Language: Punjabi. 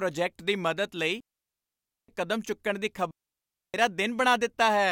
ਪ੍ਰੋਜੈਕਟ ਦੀ ਮਦਦ ਲਈ ਕਦਮ ਚੁੱਕਣ ਦੀ ਖ਼ਬਰ ਮੇਰਾ ਦਿਨ ਬਣਾ ਦਿੱਤਾ ਹੈ!